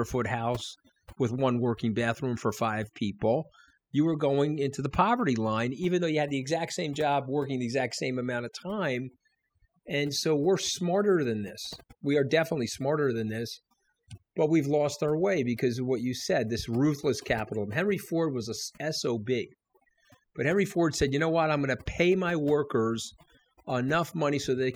foot house with one working bathroom for five people you were going into the poverty line even though you had the exact same job working the exact same amount of time and so we're smarter than this we are definitely smarter than this but we've lost our way because of what you said this ruthless capitalism henry ford was a sob but henry ford said you know what i'm going to pay my workers enough money so they